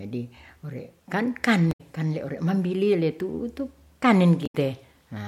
jadi ore' kan, kan ore' mambili letuu' tu kanen kite